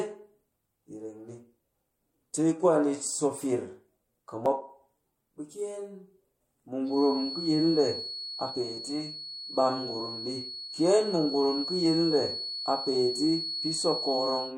yi reng ni. Ti kwaani so fir kɨ mop. Ɓe kyeen mu ngurum kɨ yil nde a pee ti ɓam ngurum ɗi. Kyeen mu ngurun kɨ yil nde, a pee ti-ti so kokorong